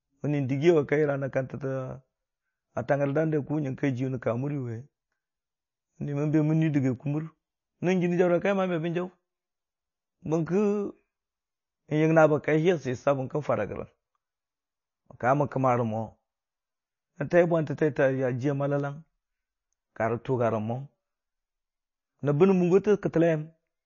mənni dəggi kai yəra rə kantəta tangrə dande yəra rə jiwu nən ka muri we wʊni mən be mən nui daggi kʊmur nən jinii jaʊri kai ma me bən jaʊ bərki ni yəngna bə kai hi a sei səp yəri kən farə gən mən ka mən kəmara mo a tai bwantə taita a jiya malalanga ka rə tʊgarang mwam. nəb bən nən mʊngo tə tə kəlleiyəm